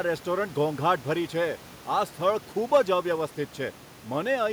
restaurant ઘોંઘાટભરી છે, આ સ્થળ ખૂબ જ અવ્યવસ્થિત છે, મને